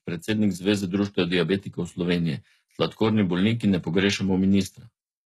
predsednik Zveze društev diabetikov Slovenije: "Sladkorni bolniki ne pogrešamo ministra.